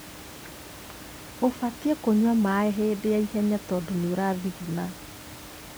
Ũbatiĩ kũnyua maaĩ hĩndĩ ya ihenya tondũ nĩũrathigina